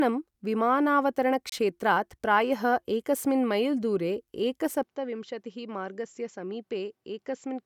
विमानावतरण क्षेत्रात् प्रायः एकस्मिन् मैल् दूरे एकसप्तविंशतिःमार्गस्य समीपे एकस्मिन्